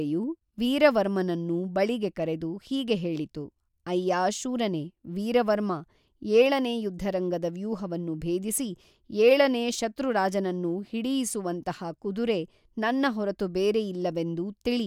ವೀರವರ್ಮನನ್ನು ಬಳಿಗೆ ಕರೆದು ಹೀಗೆ ಹೇಳಿತು ಅಯ್ಯಾ ಶೂರನೇ ವೀರವರ್ಮಾ ಏಳನೇ ಯುದ್ಧರಂಗದ ವ್ಯೂಹವನ್ನು ಭೇದಿಸಿ ಏಳನೇ ಶತ್ರುರಾಜನನ್ನು ಹಿಡಿಯಿಸುವಂತಹ ಕುದುರೆ ನನ್ನ ಹೊರತು ಬೇರೆ ಇಲ್ಲವೆಂದು ತಿಳಿ